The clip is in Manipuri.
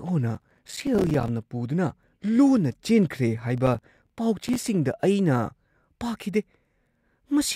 ꯑꯣ. ꯅ ꯁꯦꯜ ꯌꯥꯝꯅ ꯄꯨꯗꯨꯅ ꯂꯣꯟꯅ ꯆꯦꯟꯈ꯭ꯔꯦ ꯍꯥꯏꯕ ꯄꯥꯎ-ꯆꯦꯁꯤꯡꯗ ꯑꯩꯅ ꯄꯥꯈꯤꯗꯦ ꯫ ꯃꯁꯤ